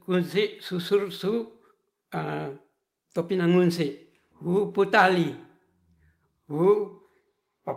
kunsi susulsu topinangunsi wuu putali wuu